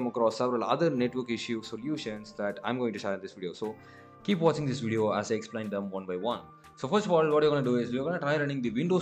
across several other network issue solutions that I'm going to share in this video. So keep watching this video as I explain them one by one. So first of all what you're going to do is you're going to try running the Windows